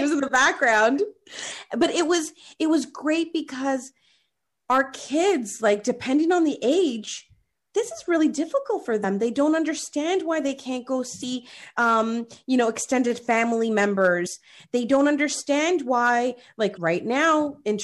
was in the background. But it was it was great because our kids, like depending on the age, this is really difficult for them. They don't understand why they can't go see, um, you know, extended family members. They don't understand why, like right now in